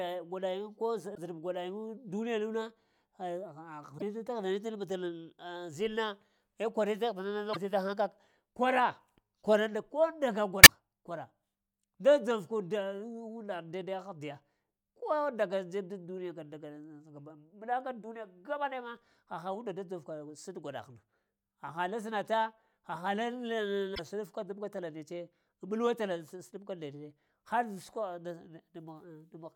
gwaɗayiŋ ko zəɗ bə gwaɗiyiŋu duniya nu məna a həzle ta- həzla ni tal mən zəɗ na eh kwarati ahdəni da humbasita a kak, kwaraa, kwara ko nda ga gwaɗagh, kwara da dzor ka und undagh dai da ya ahdiya, ko ndaga dzeb daŋ duniya ka ɗa kana məɗa ka duniya gabadaya ma haha unda da dzəv ka sən t’ gwaɗagh ma, haha la sənata haha laŋ nana sləɗaf ka tab ga tala nde tse mulwa tala ka sləɗaf ka ndeɗe har səkwaha da mahga